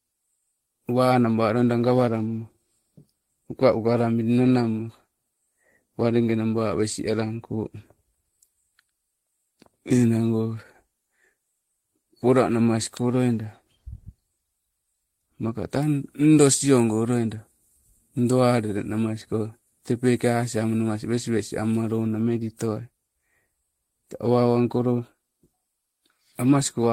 wanaba loida gawalamma ukauka ambili nanamma walenge nabaa wes alangko enango. Pola namasko loida, maka tang ndoo siogo loida, ndoo alele namasko, tee peke asiamanamas wes wes amma lona melitowai. Tee awa owankolo, amasko